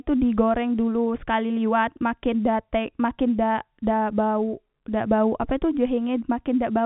tu digoreng dulu sekali liwat makin dak tek makin dak dak bauk dak bauk ape tu jeheng e makin dak